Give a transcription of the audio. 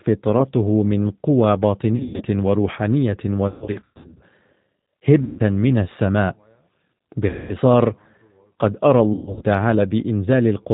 فطرته من قوى باطنيه وروحانيه ونور قلب هبه من السماء باختصار قد ارى الله تعالى بانزال